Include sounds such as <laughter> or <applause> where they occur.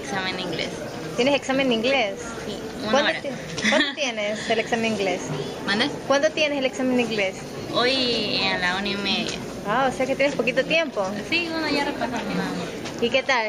examen de inglés. ¿Tienes examen de inglés? Sí, ¿Cuándo, <laughs> tienes el examen de inglés? ¿Cuándo tienes el examen de inglés? Hoy a la una y media. Ah, o sea que tienes poquito tiempo. Sí, bueno, ya repasó ¿Y qué tal?